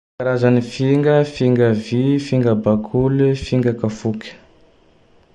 Karazagne finga: finga vy, finga bakole, finga kafoky.